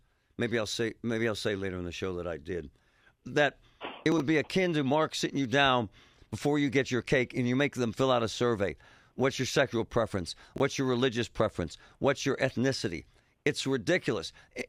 Maybe I'll say maybe I'll say later in the show that I did. That it would be akin to Mark sitting you down before you get your cake and you make them fill out a survey. What's your sexual preference? What's your religious preference? What's your ethnicity? It's ridiculous.